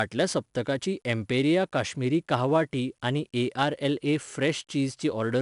फाटल्या सप्तकाची एम्पेरिया काश्मीरी काहवा टी आनी एआरएलए फ्रेश चीज ची ऑर्डर